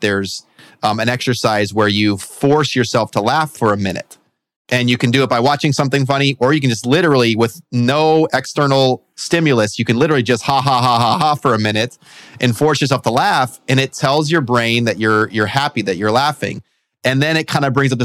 there's um, an exercise where you force yourself to laugh for a minute. And you can do it by watching something funny, or you can just literally, with no external stimulus, you can literally just ha ha ha ha ha for a minute and force yourself to laugh. And it tells your brain that you're you're happy, that you're laughing. And then it kind of brings up this